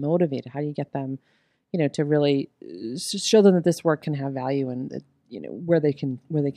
motivated? How do you get them, you know, to really uh, show them that this work can have value and that, you know where they can where they